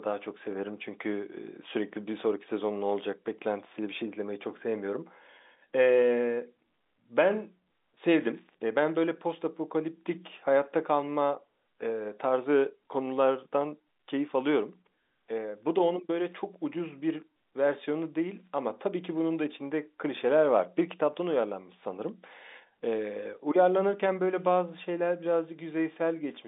daha çok severim. Çünkü e, sürekli bir sonraki sezonun ne olacak beklentisiyle bir şey izlemeyi çok sevmiyorum. Ee, ben sevdim. Ee, ben böyle post apokaliptik hayatta kalma e, tarzı konulardan keyif alıyorum. Ee, bu da onun böyle çok ucuz bir versiyonu değil ama tabii ki bunun da içinde klişeler var. Bir kitaptan uyarlanmış sanırım. Ee, uyarlanırken böyle bazı şeyler birazcık yüzeysel geçmiş